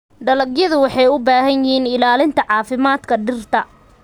Dalagyadu waxay u baahan yihiin ilaalinta caafimaadka dhirta.